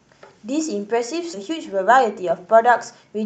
this impressive a huge variety of products